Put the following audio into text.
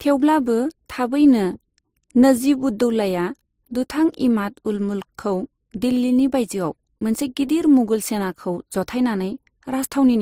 थेवब्लाबो थाबैनो, नजीब उद दौलाया दुथां इमाद उल मुल्कखौ दिल्लीनि बायजोआव मोनसे गिदिर मुगल सेनाखौ जथायनानै राजथावनिनिफ्राय